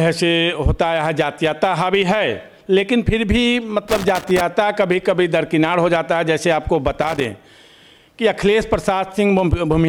जैसे होता है यहाँ जातीयता हावी है लेकिन फिर भी मतलब जातियाता कभी कभी दरकिनार हो जाता है जैसे आपको बता दें कि अखिलेश प्रसाद सिंह भूमिहार